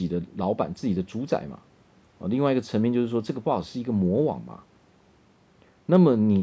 的老板、自己的主宰嘛。哦，另外一个层面就是说，这个 boss 是一个魔王嘛。那么你